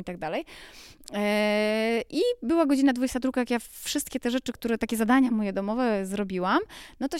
i tak dalej. I była godzina 22, jak ja wszystkie te rzeczy, które, takie zadania moje domowe, zrobiłam, no to